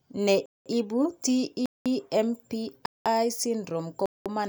Ne ibu TEMPI syndrome ko